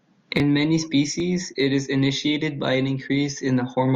In many species it is initiated by an increase in the hormone